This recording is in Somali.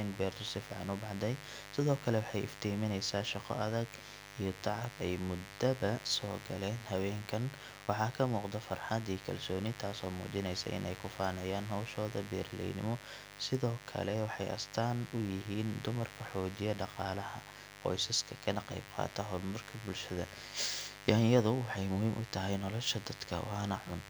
in beertu si fiican u baxday sidoo kale waxay iftiiminaysaa shaqo adag iyo tacab ay muddaba soo galeen haweenkan waxaa ka muuqda farxad iyo kalsooni taasoo muujinaysa in ay ku faanayaan hawshooda beeraleynimo sidoo kale waxay astaan u yihiin dumarka xoojiya dhaqaalaha qoysaska kana qeyb qaata horumarka bulshada yaanyadu waxay muhiim u tahay nolosha dadka waana cunto